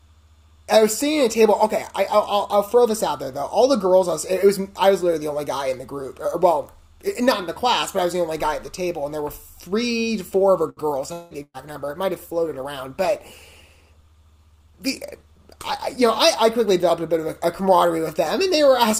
I was sitting at a table. Okay, I, will I'll, I'll throw this out there though. All the girls, I was, it was I was literally the only guy in the group. Or, well, not in the class, but I was the only guy at the table, and there were three to four of her girls. I the exact number. It might have floated around, but the. I, you know, I, I quickly developed a bit of a, a, camaraderie with them, and they were asking